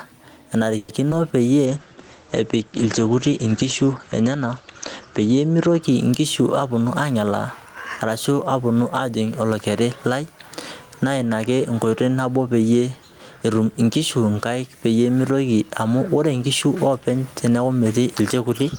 enarikino peyie epik ilchekuti inkishu enyenak peyie meitoki nkishu aponu angelaa orashu aponu ajing olokeri lai ,naa ina ake peyie etum inkishu nkaek peyie ,amu ore nkishu teneeku jiche ake openy teneeku metii ilchekuti